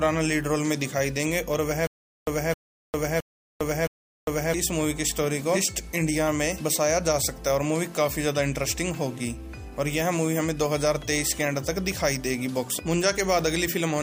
Khurana lead role में दिखाई देंगे और वह इस मूवी की स्टोरी को ईस्ट इंडिया में बसाया जा सकता है और मूवी काफी ज्यादा इंटरेस्टिंग होगी और यह मूवी हमें 2023 के एंड तक दिखाई देगी बॉक्स मुंजा के बाद अगली फिल्म होने